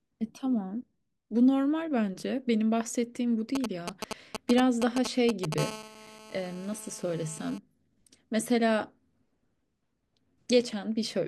E, tamam. Bu normal bence. Benim bahsettiğim bu değil ya. Biraz daha şey gibi. e, nasıl söylesem. Mesela geçen bir şö-